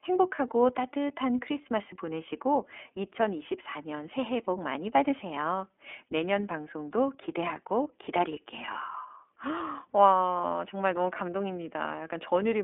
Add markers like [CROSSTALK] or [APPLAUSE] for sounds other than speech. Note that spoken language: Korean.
행복하고 따뜻한 크리스마스 보내시고 2024년 새해 복 많이 받으세요. 내년 방송도 기대하고 기다릴게요. [GASPS] 와, 정말 너무 감동입니다. 약간 전율이